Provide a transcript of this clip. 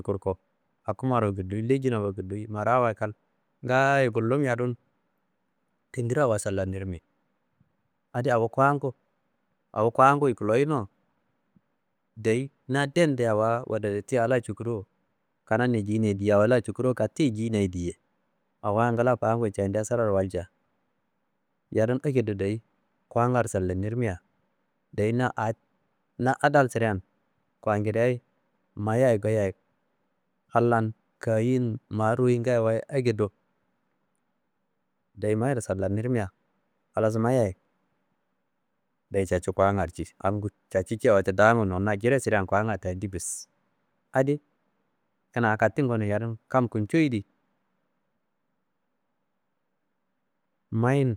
kurko hakumaroye kuluyi, ledjina waye guluyi, marawa kal ngaayo gullum yadum tindiro awa sallamnirmi adi awo kuwangu awo kuwanguyi koloyino deyi na den de waradati a la cukuro kananniyi jina ye diye, awo la cukuruwu katiyi jina ye diye awa ngila kuwanguyi candea sirawuro walca yadum ekedo deyi kuwangaro salamnirmia deyi na a, na adal sidean kuwangidayi mayayi goyeyi hal lan kayi n ma royi n ngayiwayi egedo deyimayiro sallamnirmia halas mayiyayi deyi cacu kuwangaro ciyi. Halngu cacu ciya danguyi nowuno na jire sidean kuwanga tandi bes. Adi kina a katin gonum yadum kam kuncoyedi mayiyi n